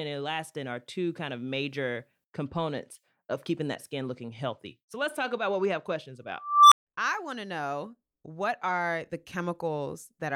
and elastin are two kind of major components of keeping that skin looking healthy. So let's talk about what we have questions about. I want to know what are the chemicals that